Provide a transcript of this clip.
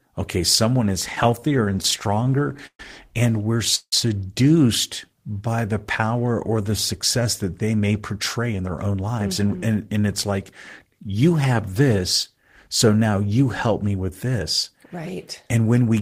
Okay, someone is healthier and stronger and we're seduced by the power or the success that they may portray in their own lives. Mm-hmm. And, and, and it's like, you have this. So now you help me with this. Right. And when we